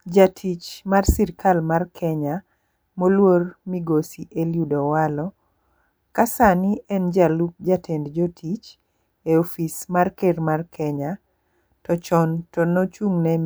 Jatich mar sirikal mar kenya moluor migosi Eliud Owalo ka sani en jalup jatend jotich e ofis mar ker mar kenya. To chon tone ochung' ne